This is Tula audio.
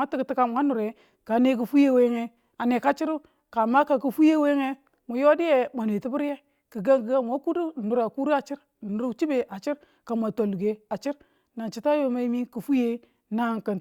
tiku tikan mwan nure ka ane kifwiye wenge aneka chiru ka ma ka kifwiye, wenge mun yo du ye mwang nwetibu riye kikang kikang mwang kudu, n nura kuru a chir n nur chibo a chir ka mwan twau luke a chir nang chita yo mang yi kifwiye nangin kitu